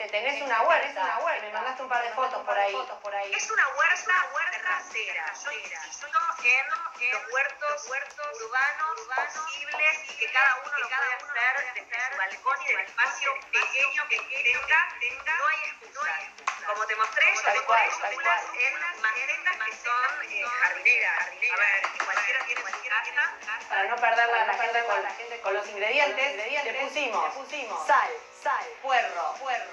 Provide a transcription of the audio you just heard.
este, tenés una huerta, que me mandaste un par de fotos por ahí. Es una huerta terracera, yo insisto en los huertos urbanos posibles y que cada uno lo puede hacer desde su balcón y del espacio pequeño que tenga no hay excusas. Como te mostré, yo tengo rúculas en macetas que son eh, jardineras. A ver, que cualquiera tiene su casa. Para no perderla a la gente con, con los ingredientes, le pusimos sal, puerro,